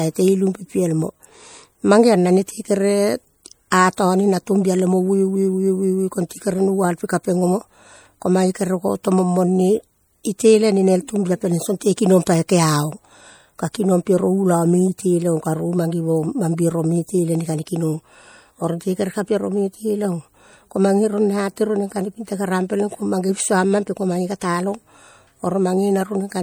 tai te ilum pe piel mo, mangeong na nete kere a tone na tombia le mo ue, ue, ue, ue, ue ko te kere nouwal pika peng omo ko mange kere gotomong mone itelene nel tombia peleng tong te kinong pai kea-ong, ka-keriong pero ulo me ite leong karu mang givong mam bero me itelene ka-ne kinong. Oro te kere ka peiro me te leong ko mange rong na ate roneng ping te karang peleng mang gebisua mam pe ko-mange kata long oro mange na ruoneng ka-ne